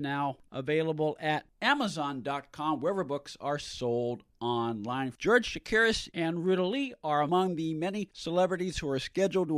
now available at Amazon.com, wherever books are sold online. George Chakiris and Ruta Lee are among the many celebrities who are scheduled to